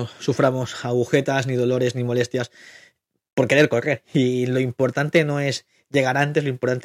suframos agujetas, ni dolores, ni molestias por querer correr. Y lo importante no es llegar antes, lo importante